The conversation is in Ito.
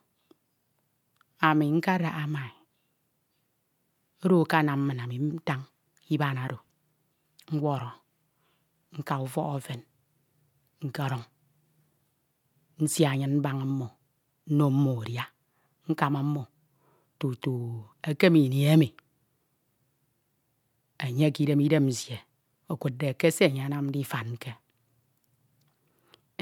ami nkadakha ma e oro akanam min ami ntañ iban oro owọrọ nka ufọk efen nkeduñ nsie anyin mbaña mmo nno mmo udia nkama mmo tutuu ekem ini emi enye ke idem idem nsie ekudde ke se enye anamde ifanke